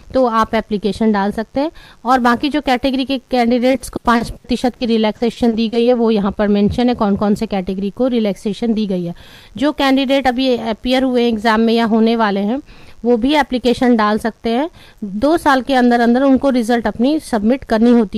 तो आप एप्लीकेशन डाल सकते हैं और बाकी जो कैटेगरी के कैंडिडेट्स को पाँच प्रतिशत की रिलैक्सेशन दी गई है वो यहाँ पर मैंशन है कौन कौन से कैटेगरी को रिलैक्स रिलैक्सेशन दी गई है जो कैंडिडेट अभी अपियर हुए एग्ज़ाम में या होने वाले हैं वो भी एप्लीकेशन डाल सकते हैं दो साल के अंदर अंदर उनको रिजल्ट अपनी सबमिट करनी होती